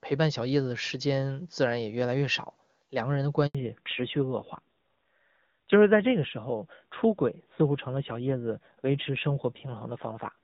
陪伴小叶子的时间自然也越来越少，两个人的关系持续恶化。就是在这个时候，出轨似乎成了小叶子维持生活平衡的方法。